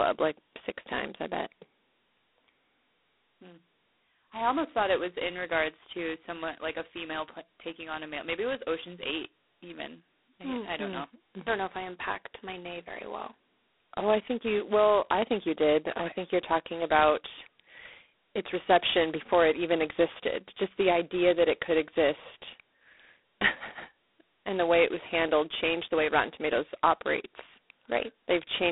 club like 6 times, I bet. Hmm. I almost thought it was in regards to somewhat like a female pl- taking on a male. Maybe it was Ocean's 8 even. I, mm-hmm. I don't mm-hmm. know. Mm-hmm. I don't know if I unpacked my nay very well. Oh, I think you, well, I think you did. Okay. I think you're talking about its reception before it even existed, just the idea that it could exist. and the way it was handled changed the way Rotten Tomatoes operates. Right. They've changed